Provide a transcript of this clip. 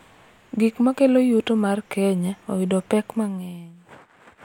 Gik ma kelo yuto mar Kenya oyudo pek mang�eny